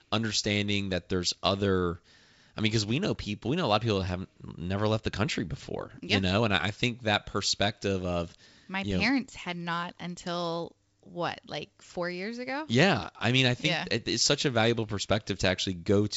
understanding that there's other I mean, because we know people, we know a lot of people have never left the country before, yep. you know, and I think that perspective of my parents know, had not until what, like four years ago? Yeah. I mean, I think yeah. it's such a valuable perspective to actually go